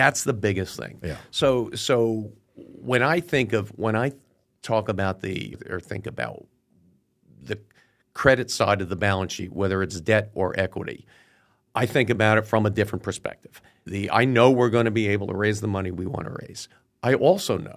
that's the biggest thing. Yeah. So so when I think of when I talk about the or think about the credit side of the balance sheet, whether it's debt or equity, I think about it from a different perspective the I know we're going to be able to raise the money we want to raise. I also know